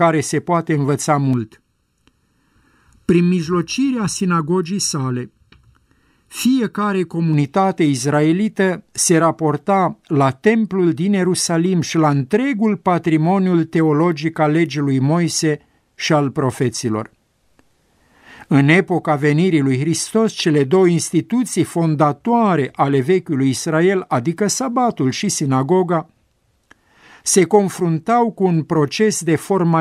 care se poate învăța mult. Prin mijlocirea sinagogii sale, fiecare comunitate izraelită se raporta la templul din Ierusalim și la întregul patrimoniul teologic al legii lui Moise și al profeților. În epoca venirii lui Hristos, cele două instituții fondatoare ale vechiului Israel, adică sabatul și sinagoga, se confruntau cu un proces de